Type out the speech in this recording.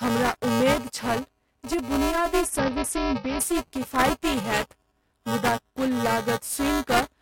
हमरा उम्मेद छल जे बुनियादी सर्विसिंग बेसी किफायती होएत मुदा कुल लागत सुनि कऽ